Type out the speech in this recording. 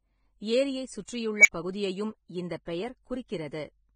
ஏரியைச் சுற்றியுள்ள பகுதியையும் இந்தப் பெயர் குறிக்கிறது.